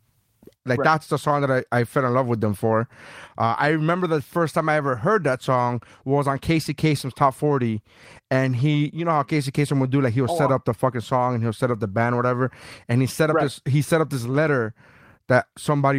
like right. that's the song that I, I fell in love with them for. Uh, I remember the first time I ever heard that song was on Casey Kasem's Top 40, and he, you know how Casey Kasem would do, like he would oh, set wow. up the fucking song and he'll set up the band, whatever, and he set up right. this he set up this letter that somebody